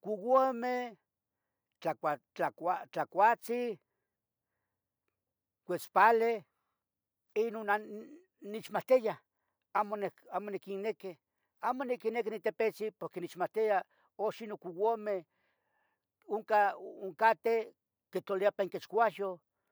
couameh, tlacua- tlacua tlaciatzin, cuetzpale. inun nah nichmahtiah, amo nec, amo niqueneqi, amo. niquenequi ni tepetzin pohque nechmahtia, oxin no. couameh, unca, uncateh quitloliah pe inquechcuahyo.